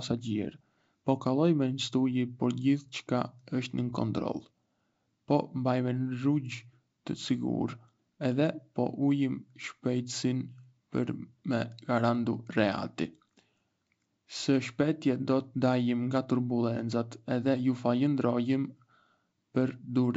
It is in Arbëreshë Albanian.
pasagjerë, po kalojmë një stuhi, por gjithçka është nën kontroll. Po mbajmë një rrugë të sigurt edhe po ulim shpejtësinë për me garantu rehati. Së shpejti do të dalim nga turbulencat edhe ju falënderojmë për